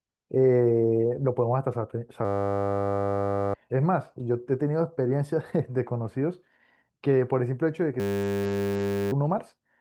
eh, lo podemos hasta sat- Es más, yo he tenido experiencias de conocidos que por el simple hecho de que Bruno Mars,